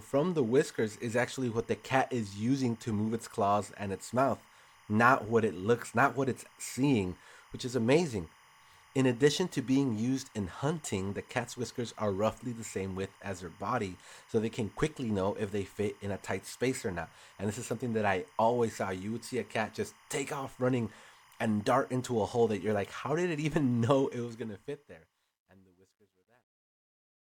from the whiskers is actually what the cat is using to move its claws and its mouth, not what it looks, not what it's seeing, which is amazing. In addition to being used in hunting, the cat's whiskers are roughly the same width as their body, so they can quickly know if they fit in a tight space or not. And this is something that I always saw. You would see a cat just take off running and dart into a hole that you're like, how did it even know it was going to fit there? And the whiskers were that. They're